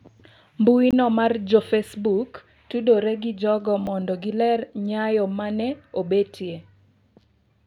Mbuyino mar jofacebook tudore gi jogo mondo giler nyao ma ne obetie.